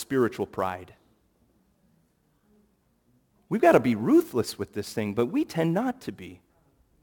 spiritual pride. We've got to be ruthless with this thing, but we tend not to be.